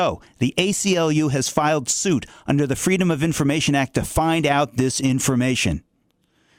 the ACLU has filed suit under the Freedom of Information Act to find out this information.